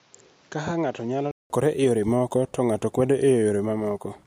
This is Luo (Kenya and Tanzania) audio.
Kaka ng�ato nyalo lokore e yore moko to ng�ato kwedo e yore mamoko.